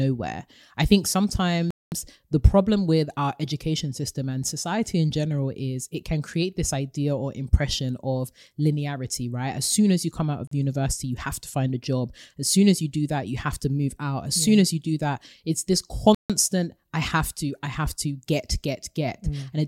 nowhere. I think sometimes the problem with our education system and society in general is it can create this idea or impression of linearity, right? As soon as you come out of university, you have to find a job. As soon as you do that, you have to move out. As yeah. soon as you do that, it's this constant I have to, I have to get, get, get. Mm. And it